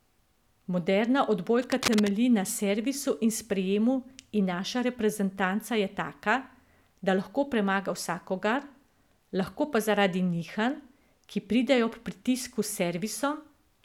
Moderna odbojka temelji na servisu in sprejemu in naša reprezentanca je taka, da lahko premaga vsakogar, lahko pa zaradi nihanj, ki pridejo ob pritisku s servisom,